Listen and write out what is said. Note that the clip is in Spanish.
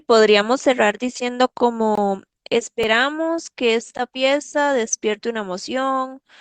podríamos cerrar diciendo como esperamos que esta pieza despierte una emoción,